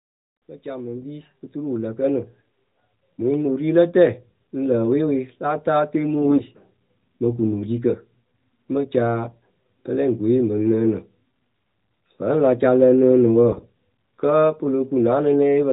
mɨ ca mɨ ŋ kpii oturu wɨ lǝ kǝnɨŋ. Mɨŋ nurilǝtǝǝ ŋ lǝǝwe we, láa ta temu we mɨ kɨnurikǝ ŋ mɨ ca pɨlɛŋkoye mɨ ŋ nɨɨnɨ. Vǝ́ la ca lǝnɨɨnɨ wɔɔ. kǝ́ǝ pɨ lo kuŋ na anɨnɛye pɨ